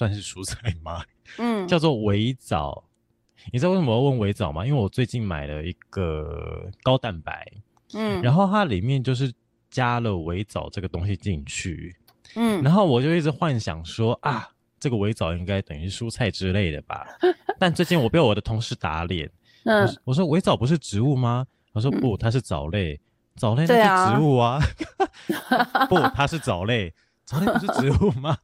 算是蔬菜吗？嗯，叫做围藻。你知道为什么要问维藻吗？因为我最近买了一个高蛋白，嗯，然后它里面就是加了维藻这个东西进去，嗯，然后我就一直幻想说啊，这个维藻应该等于蔬菜之类的吧。但最近我被我的同事打脸，嗯，我说维藻不是植物吗？他说不，它是藻类，藻类是植物啊，不，它是藻类，藻类不是植物吗？